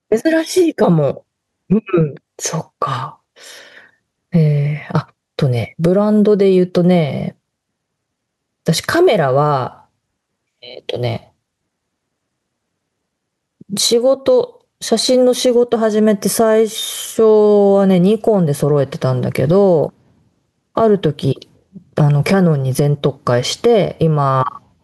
珍しいかも。うん、そっか。ええあとね、ブランドで言うとね、私カメラは、えっとね、仕事、写真の仕事始めて最初はね、ニコンで揃えてたんだけど、ある時、あの、キヤノンに全特化して、今、